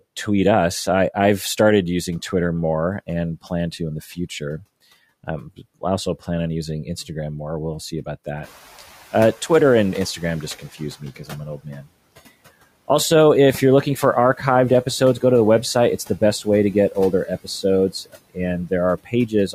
tweet us. I, have started using Twitter more and plan to in the future. Um, I also plan on using Instagram more. We'll see about that. Uh, Twitter and Instagram just confuse me because I'm an old man. Also, if you're looking for archived episodes, go to the website. It's the best way to get older episodes. And there are pages